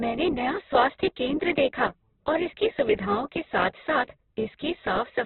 मैंने नया स्वास्थ्य केंद्र देखा और इसकी सुविधाओं के साथ साथ इसकी साफ